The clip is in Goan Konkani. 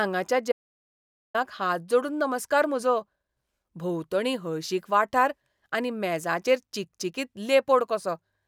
हांगाच्या सुविधांक हात जोडून नमस्कार म्हजो, भोंवतणीं हळशीक वाठार आनी मेजांचेर चिकचिकीत लेपोड कसो.